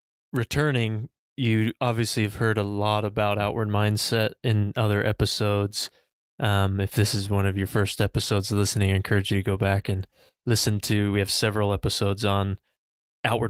returning, you obviously have heard a lot about outward mindset in other episodes. Um, if this is one of your first episodes of listening, I encourage you to go back and listen to. We have several episodes on outward